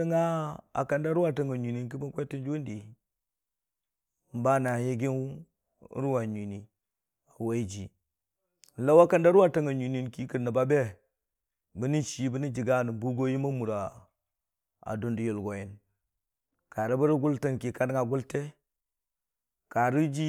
nəngnga a kanda ruwa tangnga nyiinii ki bən kwaitən jʊwi n'di ba na yɨgii ruwa nyiinii awai ji, nən lawa kan da ruwa tangnga nyii nii ki nəb ba be bənən chi nən jəgga nən bugo yəm ma mura dʊn də. Yʊlgoyəngi ka rə bə nən gʊltən kə ka nən gʊlte, ka rə ji